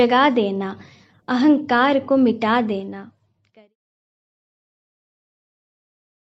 जगा देना अहंकार को मिटा देना करे बड़ों का आदर हम प्रेम से